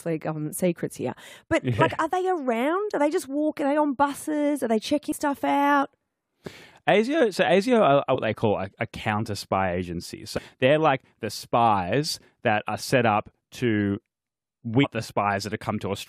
government secrets here. But, yeah. like, are they around? Are they just walking? Are they on buses? Are they checking stuff out? ASIO, so ASIO are, are they call a, a counter spy agency. So they're like the spies that are set up to weed out the spies that have come to